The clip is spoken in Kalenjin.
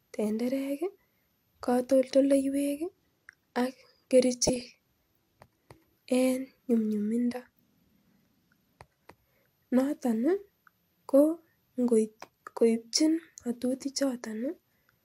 tenderek ih , beek ih ak kerichek ih en nyumnyumindo noton ko ingoib koibchin ng'atutik choton ih